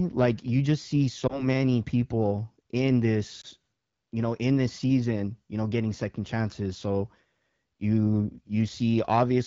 like you just see so many people in this you know in this season you know getting second chances so you you see obviously